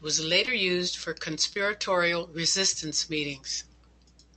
was later used for conspiratorial resistance meetings.